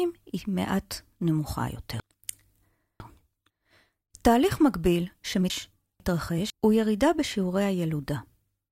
היא מעט נמוכה יותר. תהליך מקביל שמתרחש הוא ירידה בשיעורי הילודה.